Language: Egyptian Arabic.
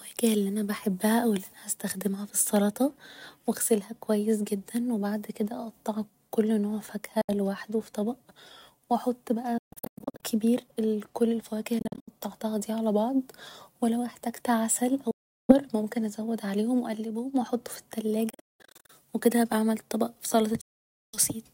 الفواكه اللي أنا بحبها او اللي أنا نستخدمها في السلطة و اغسلها كويس جدا و بعد كده اقطع كل نوع فاكهة لوحده في طبق و احط بقا في طبق كبير كل الفواكه اللي أنا قطعتها دي على بعض و لو احتاجت عسل او سكر ممكن أزود عليهم و اقلبهم و أحطه في التلاجة و كده هبقى عملت طبق سلطة بسيط